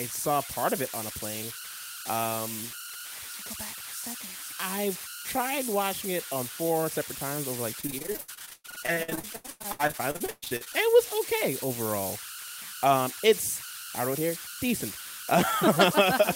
saw part of it on a plane. Um, Why did you go back for seconds? I've tried watching it on four separate times over like two years, and oh my God. I finally finished it. And it was okay overall. Um, it's I wrote here decent.